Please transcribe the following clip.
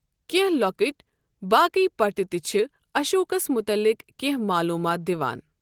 کینٛہہ لۄکٕٹۍ باقی پٹہٕ تہِ چھِ اشوکس متعلق کینٛہہ معلوٗمات دِوان۔